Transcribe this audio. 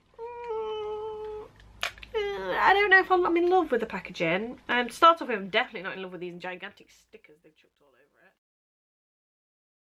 I don't know if I'm, I'm in love with the packaging. Um, to start off with, I'm definitely not in love with these gigantic stickers they've chucked all over it.